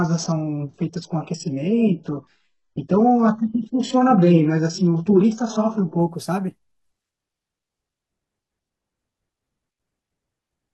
casas são feitas com aquecimento. Então, até que funciona bem, mas, assim, o turista sofre um pouco, sabe?